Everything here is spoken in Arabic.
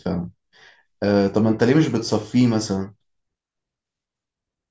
فعلا آه طب ما انت ليه مش بتصفيه مثلا